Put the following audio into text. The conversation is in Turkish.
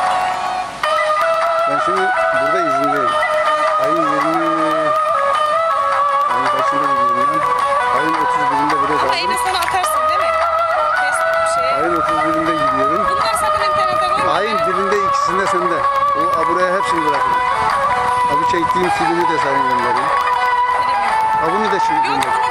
Ben şimdi burada izindeyim. Ayın 20 hepsini bırakın. Ha çektiğim filmi de sen gönderin. Ha bunu da şimdi gönder.